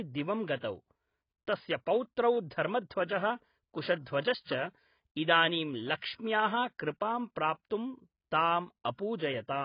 दिवं गतौ, तस्य पौत्रौ धर्मध्वजः कुशध्वजश्च इदानीं लक्ष्म्याः कृपां प्राप्तुं तामपूजयताम्।